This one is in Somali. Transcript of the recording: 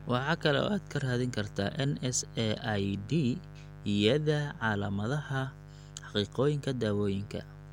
Waxa kale oo aad ka raadin kartaa NSAID-yada calaamadaha Xaqiiqooyinka Dawooyinka.